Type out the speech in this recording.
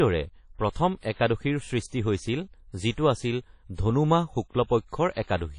এইদৰে প্ৰথম একাদশীৰ সৃষ্টি হৈছিল, যিটো আছিল ধনু মাহ শুক্ল পক্ষৰ একাদশী।